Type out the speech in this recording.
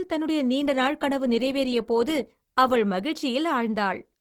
தன்னுடைய நீண்ட நாள் கனவு நிறைவேறியபோது அவள் மகிழ்ச்சியில் ஆழ்ந்தாள்.